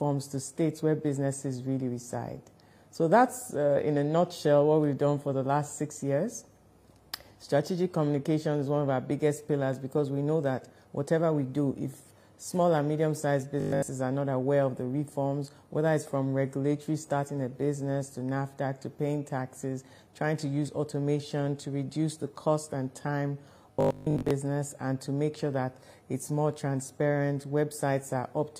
to states where businesses really reside. So that's, uh, in a nutshell, what we've done for the last six years. Strategic communication is one of our biggest pillars because we know that whatever we do, if Small and medium sized businesses are not aware of the reforms, whether it's from regulatory starting a business to NAFTA to paying taxes, trying to use automation to reduce the cost and time of doing business and to make sure that it's more transparent. Websites are up